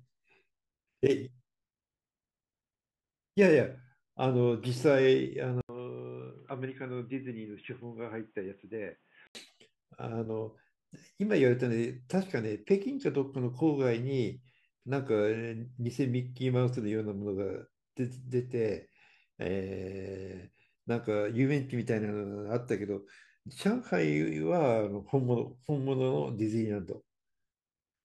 え、いやいや、あの、実際、あの、アメリカのディズニーの資本が入ったやつで、あの、今言われたね、確かね、北京かどっかの郊外に、なんか、偽ミッキーマウスのようなものが出出て、えーなんか遊園地みたいなのがあったけど、上海はあの本物、本物のディズニーランド。